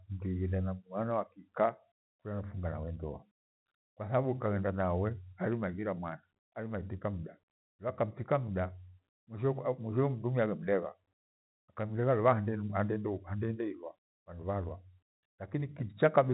mdu ighenda na mwana wa kika marupfunga nawe ndoa, kwathabu ukaghenda nawe airima ighira mwana. Arima itika mda lubha akatika mda mwishowe mdumi aghemlegha. Akamlegha ubhaha andeende ilwa. Lakini kicha kabitha